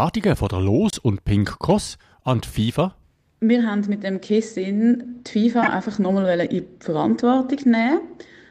Erwartungen von der Los- und Pink Cross an die FIFA? Wir haben mit dem Kiss-In die FIFA einfach nochmal in die Verantwortung nehmen